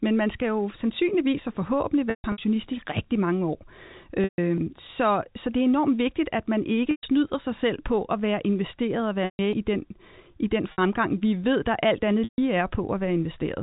Men man skal jo sandsynligvis og forhåbentlig være pensionist i rigtig mange år. Øh, så, så det er enormt vigtigt, at man ikke snyder sig selv på at være investeret og være med i den i den fremgang, vi ved, der alt andet lige er på at være investeret.